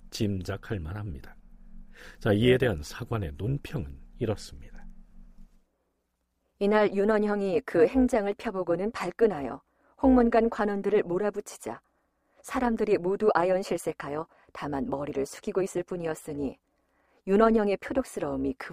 짐작할 만합니다. 자, 이에 대한 사관의 논평은 이렇습니다. 이날 윤원형이 그 행장을 펴보고는 발끈하여 홍문관 관원들을 몰아붙이자 사람들이 모두 아연실색하여 다만 머리를 숙이고 있을 뿐이었으니 윤원형의 표독스러움이 그와